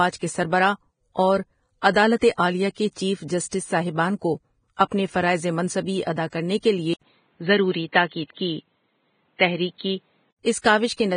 افواج کے سربراہ اور عدالت عالیہ کے چیف جسٹس صاحبان کو اپنے فرائض منصبی ادا کرنے کے لئے ضروری تاکید کی تحریک کی اس کاوش کے